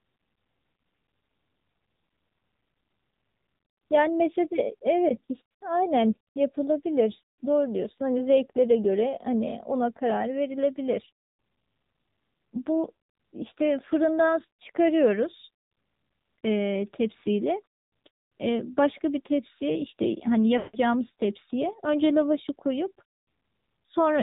Yani mesela evet aynen yapılabilir. Doğru diyorsun. Hani zevklere göre hani ona karar verilebilir. Bu işte fırından çıkarıyoruz e, tepsiyle. E, başka bir tepsiye işte hani yapacağımız tepsiye önce lavaşı koyup sonra